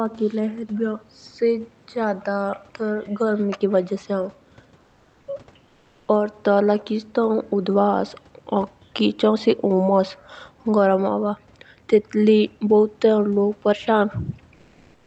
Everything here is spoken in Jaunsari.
के लहर भी हो सेओ गोरम जागे दी तोंदे जागे के डूबोक चोलो। एतु गरम हवाक आमार डन लुह बोलो